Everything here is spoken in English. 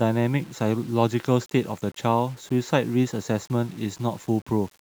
dynamic psychological state of the child suicide risk assessment is not foolproof